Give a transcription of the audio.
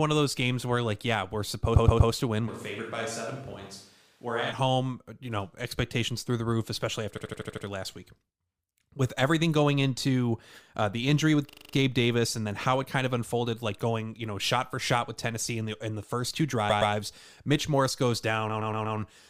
one of those games where like yeah we're supposed to win we're favored by seven points we're at home you know expectations through the roof especially after last week with everything going into uh, the injury with Gabe Davis and then how it kind of unfolded, like going, you know, shot for shot with Tennessee in the in the first two drives, Mitch Morse goes down